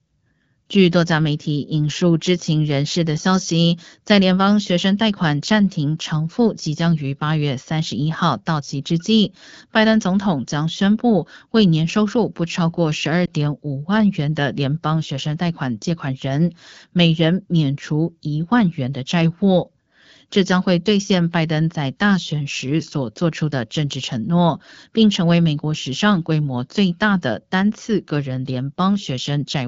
据多家媒体引述知情人士的消息，在联邦学生贷款暂停偿付即将于八月三十一号到期之际，拜登总统将宣布，为年收入不超过十二点五万元的联邦学生贷款借款人，每人免除一万元的债务。这将会兑现拜登在大选时所做出的政治承诺，并成为美国史上规模最大的单次个人联邦学生债